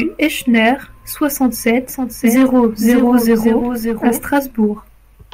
Hechner, soixante-sept, zéro zéro zéro à Strasbourg